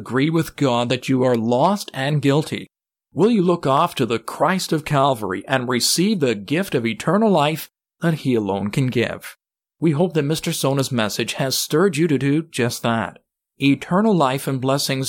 agree with God that you are lost and guilty? Will you look off to the Christ of Calvary and receive the gift of eternal life that He alone can give? We hope that Mr. Sona's message has stirred you to do just that. Eternal life and blessings